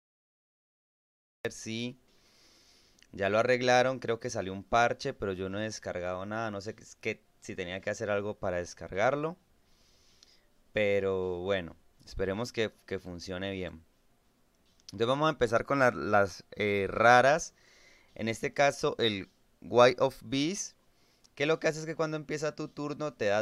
ver si ya lo arreglaron. Creo que salió un parche, pero yo no he descargado nada. No sé qué, si tenía que hacer algo para descargarlo. Pero bueno, Esperemos que, funcione bien. Entonces vamos a empezar con las eh, raras. En este caso el White of Bees. Que lo que hace es que cuando empieza tu turno te da